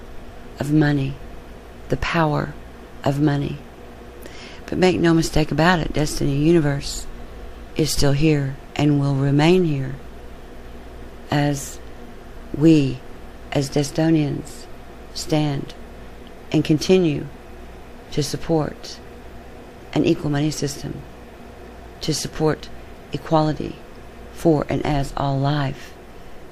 of money, the power of money. But make no mistake about it, Desteni Universe is still here and will remain here as we, as Destonians, stand and continue to support an equal money system to support equality for and as all life.